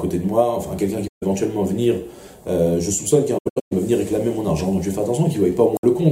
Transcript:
côté de moi, enfin quelqu'un qui éventuellement venir, euh, je soupçonne qu'il y a un voleur qui va venir réclamer mon argent, donc je vais faire attention qu'il ne voie pas au moins le compte.